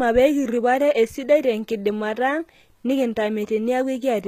pikirip ate esidai tenkidimata ang nikintame teniaku ikiata